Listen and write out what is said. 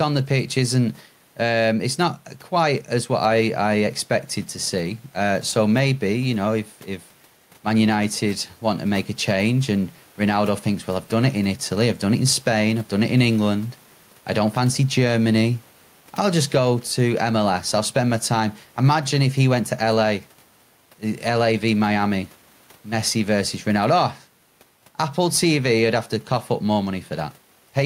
on the pitch isn't. Um, it's not quite as what I, I expected to see. Uh, so maybe you know if if Man United want to make a change, and Ronaldo thinks, well, I've done it in Italy, I've done it in Spain, I've done it in England. I don't fancy Germany. I'll just go to MLS. I'll spend my time. Imagine if he went to LA, LA v Miami, Messi versus Ronaldo. Oh, Apple TV, you'd have to cough up more money for that. Pay